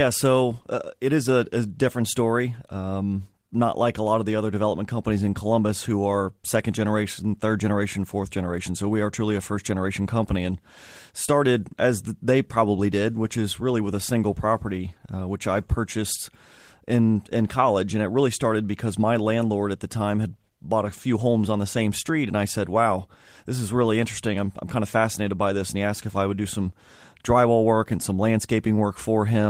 so uh, it is a, a different story. Um, not like a lot of the other development companies in Columbus who are second generation, third generation, fourth generation. So we are truly a first generation company and started as they probably did, which is really with a single property, uh, which I purchased in in college, and it really started because my landlord at the time had bought a few homes on the same street, and I said, "Wow, this is really interesting. I'm I'm kind of fascinated by this." And he asked if I would do some drywall work and some landscaping work for him